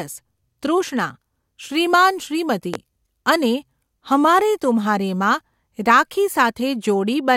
'તૃષ્ણા', 'શ્રીમાન શ્રીમતી' અને 'હમારે તુમ્હારે'માં રાખી સાથે જોડી